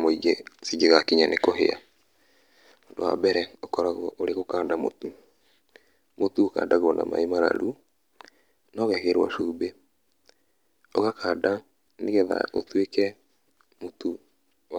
mũingĩ cigĩgakinya nĩ kũhĩa. Wa mbere ũkoragũo ũrĩ gũkanda mũtu, mũtu ũkandagwo na maĩ mararu, na ũgekĩrwo cumbĩ, ũgakanda nĩ getha ũtuĩke mũtu wa